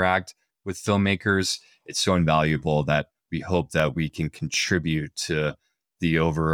interact with filmmakers. It's so invaluable that we hope that we can contribute to the